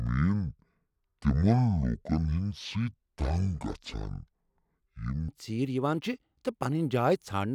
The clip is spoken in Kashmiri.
سامعین تمن لوکن ہٕنٛد سۭتۍ تنٛگ گژھان یم ژیٖرۍ یوان چھ تہٕ پنٕنۍ جاے ژھانٛڑنہٕ